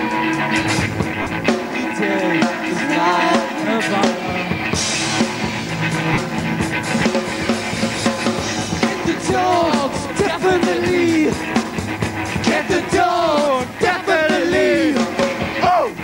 DJ